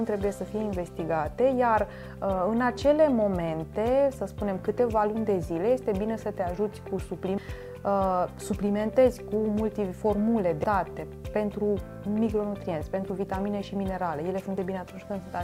trebuie să fie investigate, iar în acele momente, să spunem câteva luni de zile, este bine să te ajuți cu suplimente. Uh, suplimentezi cu multiformule de calitate pentru micronutrienți, pentru vitamine și minerale. Ele funcționează bine atunci când sunt